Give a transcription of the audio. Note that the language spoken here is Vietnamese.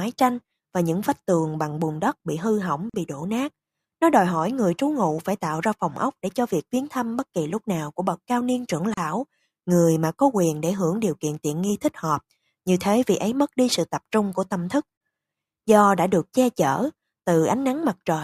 mái tranh và những vách tường bằng bùn đất bị hư hỏng bị đổ nát. Nó đòi hỏi người trú ngụ phải tạo ra phòng ốc để cho việc viếng thăm bất kỳ lúc nào của bậc cao niên trưởng lão, người mà có quyền để hưởng điều kiện tiện nghi thích hợp. Như thế vì ấy mất đi sự tập trung của tâm thức. Do đã được che chở từ ánh nắng mặt trời